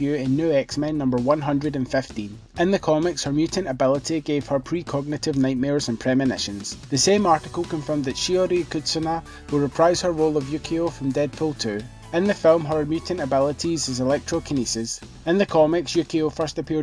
in New X Men number 115. In the comics, her mutant ability gave her precognitive nightmares and premonitions. The same article confirmed that Shiori Kutsuna will reprise her role of Yukio from Deadpool 2. In the film, her mutant abilities is electrokinesis. In the comics, Yukio first appeared